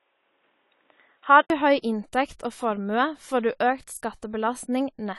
Har du høy inntekt og formue, får du økt skattebelastning